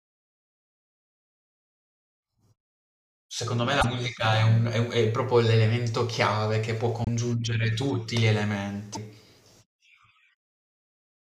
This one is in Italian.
Secondo me la musica è, un- è- è proprio l'elemento chiave che può congiungere tutti gli elementi.